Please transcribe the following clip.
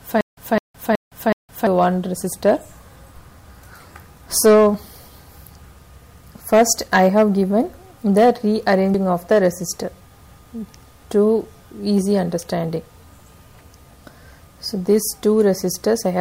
one resistor so first I have given the rearranging of the resistor to easy understanding so these two resistors I have